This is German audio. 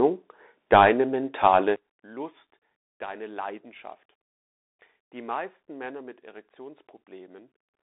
deine mentale Lust, deine Leidenschaft. Die meisten Männer mit Erektionsproblemen